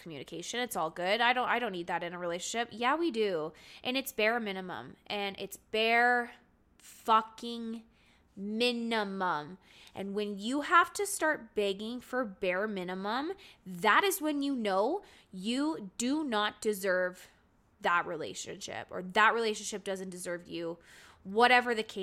communication it's all good i don't i don't need that in a relationship yeah we do and it's bare minimum and it's bare fucking minimum and when you have to start begging for bare minimum that is when you know you do not deserve that relationship or that relationship doesn't deserve you whatever the